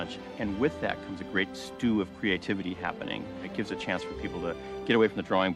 lunch. And with that comes a great stew of creativity happening. It gives a chance for people to get away from the drawing